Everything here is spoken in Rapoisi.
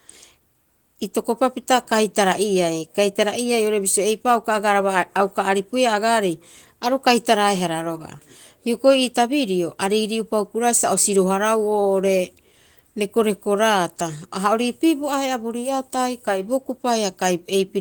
itokopapita kaitara'iai. Kaitara'iai oo'ore bisio eipa'oo a uka agaraba, a uka aripuia agaarei, aru kaitaraehara roga'a. Hioko'i ii tabirio a riirii'upa hukuraeea sa o siro- haraau oo'ore rekoreko raata. Ha ori iipii bo a he'a bo riatai kai bo kupa haia kai ei